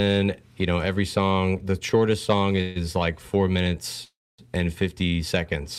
then, you know, every song, the shortest song is like four minutes and 50 seconds.